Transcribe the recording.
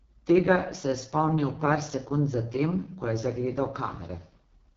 Tega se je spomnil par sekund za tem, ko je zagledal kamere.